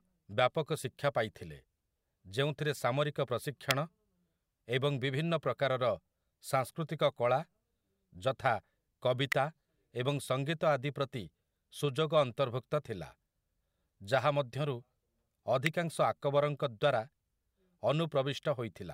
ବ୍ୟାପକ ଶିକ୍ଷା ପାଇଥିଲେ, ଯେଉଁଥିରେ ସାମରିକ ପ୍ରଶିକ୍ଷଣ ଏବଂ ବିଭିନ୍ନ ପ୍ରକାରର ସାଂସ୍କୃତିକ କଳା ଯଥା, କବିତା ଏବଂ ସଙ୍ଗୀତ ଆଦି ପ୍ରତି ସୁଯୋଗ ଅନ୍ତର୍ଭୁକ୍ତ ଥିଲା, ଯାହାମଧ୍ୟରୁ ଅଧିକାଂଶ ଆକବରଙ୍କ ଦ୍ୱାରା ଅନୁପ୍ରବିଷ୍ଟ ହୋଇଥିଲା ।